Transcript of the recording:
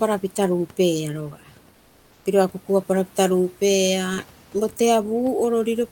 ruupeea roga'a. Piro akukuaparapita ruupeea, bo teabuu'oro riropara